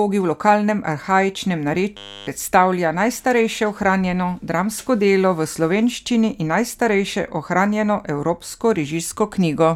v lokalnem arhaičnem narečju predstavlja najstarejše ohranjeno dramsko delo v slovenščini in najstarejšo ohranjeno evropsko režijsko knjigo.